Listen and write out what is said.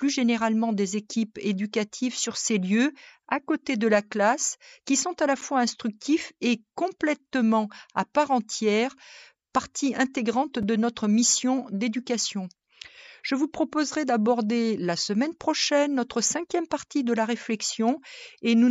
généralement des équipes éducatives sur ces lieux, à côté de la classe, qui sont à la fois instructifs et complètement à part entière partie intégrante de notre mission d'éducation. Je vous proposerai d'aborder la semaine prochaine notre cinquième partie de la réflexion et nous